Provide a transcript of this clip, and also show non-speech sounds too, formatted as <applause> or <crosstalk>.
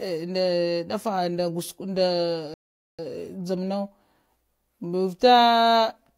<hesitation> daffa <hesitation> jimmowo vita